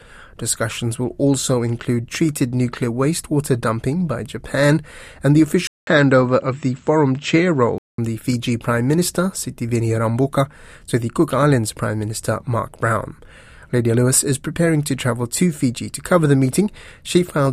Discussions will also include treated nuclear wastewater dumping by Japan and the official handover of the forum chair role from the Fiji Prime Minister, Sitiveni Rabuka, to the Cook Islands Prime Minister, Mark Brown. Lydia Lewis is preparing to travel to Fiji to cover the meeting. She filed